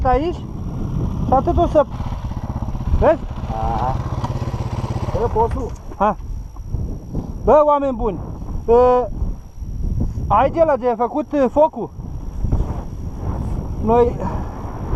aici și atât săpat. Vezi? Bă, posul. Ha. Bă, oameni buni, ă, aici la de făcut ă, focul noi